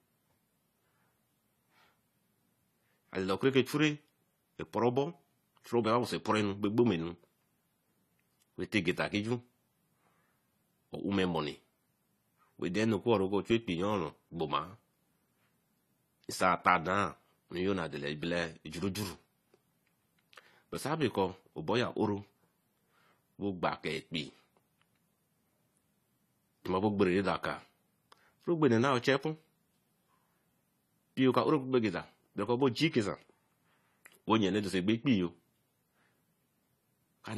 and kureke chun oporobor chura wen so operennu gbo gbo menu etegeta biin ju oh ovi memoni ordainukor reka chu ekpee yoor kpoma nsa ata daān nyobadde ebele jurujuru bor sabekor mpioyo ah oro wo gba kai ekpee, tuna ogberoyo darkaa tin ogbere ochenpor mpio ka oro kube geta ogee kesan wey neru dor sey ogbe ekpeeyo ka